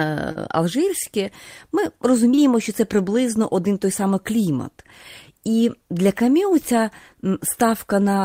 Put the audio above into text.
алжирське, ми розуміємо, що це приблизно один той самий клімат. І для Каміо ця ставка на